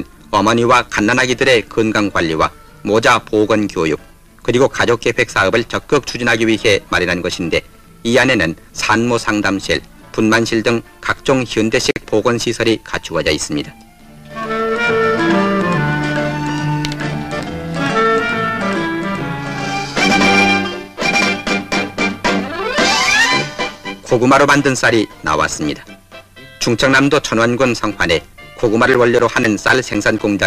어머니와 갓난아기들의 건강관리와 모자보건교육 그리고 가족계획 사업을 적극 추진하기 위해 마련한 것인데 이 안에는 산모상담실, 분만실 등 각종 현대식 보건시설이 갖추어져 있습니다. 고구마로 만든 쌀이 나왔습니다. 충청남도 천원군 상판에 고구마를 원료로 하는 쌀 생산 공장이